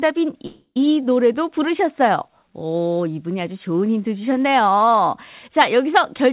정답인 이 노래도 부르셨어요. 오, 이분이 아주 좋은 힌트 주셨네요. 자, 여기서